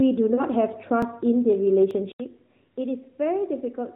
we do not have trust in the relationship it is very difficult